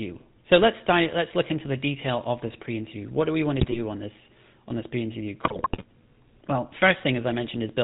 so let's dive, let's look into the detail of this pre-interview. What do we want to do on this on this pre-interview call? Well, first thing as I mentioned is